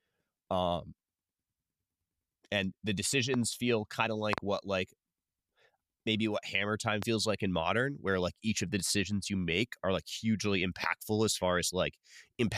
Um, and the decisions feel kind of like what like maybe what Hammer Time feels like in Modern, where like each of the decisions you make are like hugely impactful as far as like